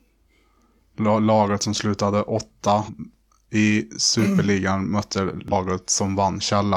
laget som slutade åtta i superligan mm. mötte laget som vann